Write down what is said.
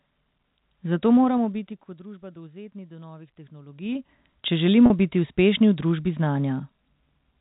Zato moramo biti kot družba dovzetni do novih tehnologij, če želimo biti uspešni v družbi znanja.